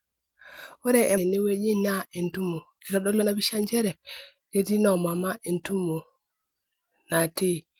Ore tenewueji, naa entumo. Kitodolu enapisha njere, ketii noomama entumo natii.